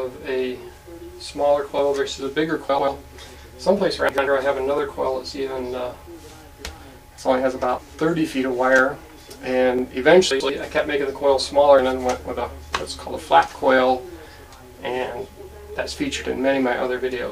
a smaller coil versus a bigger coil. Someplace around here I have another coil that's even, uh, it's only has about 30 feet of wire. And eventually I kept making the coil smaller and then went with a what's called a flat coil. And that's featured in many of my other